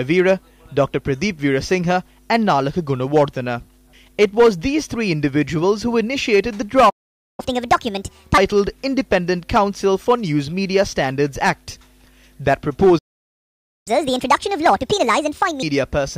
Jayaweera, Dr. Pradeep Veerasinghe and Nalaka Gunawardhana. It was these three individuals who initiated the drafting of a document titled Independent Council for News Media Standards Act that proposes the introduction of law to penalize and fine media personnel